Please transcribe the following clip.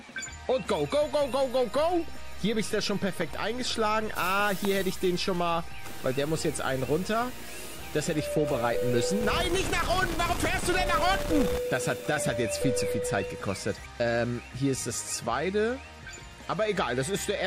Und go, go, go, go, go, go. Hier habe ich es ja schon perfekt eingeschlagen. Ah, hier hätte ich den schon mal, weil der muss jetzt einen runter. Das hätte ich vorbereiten müssen. Nein, nicht nach unten. Warum fährst du denn nach unten? Das hat, das hat jetzt viel zu viel Zeit gekostet. Ähm, hier ist das zweite. Aber egal, das ist der